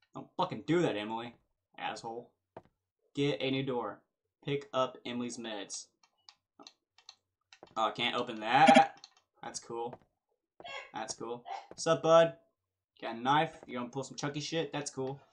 Don't fucking do that, Emily. Asshole. Get a new door. Pick up Emily's meds. Oh, I can't open that. That's cool. That's cool. What's up, bud? Got a knife. You gonna pull some Chucky shit? That's cool.